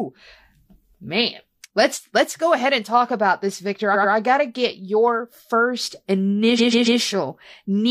man. Let's let's go ahead and talk about this, Victor. I gotta get your first initial